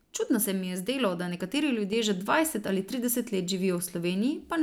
Čudno se mi je zdelo, da nekateri ljudje že dvajset ali trideset let živijo v Sloveniji, pa